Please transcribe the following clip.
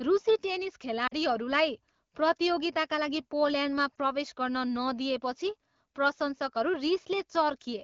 रुसी टेनिस खेलाडीलाई प्रतियोगिताका लागि पोल्यान्डमा प्रवेश गर्न नदिइएपछि प्रशंसकहरू रिसले चर्किए।